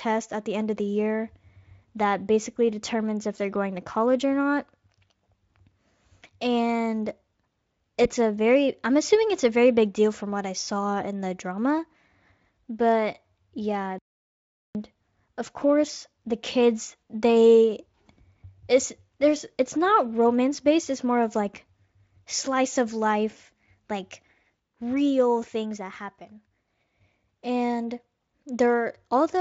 test at the end of the year that basically determines if they're going to college or not. And it's a very, I'm assuming it's a very big deal from what I saw in the drama. But yeah, of course, the kids, they, it's, there's, it's not romance based, it's more of like slice of life, like real things that happen and they're all the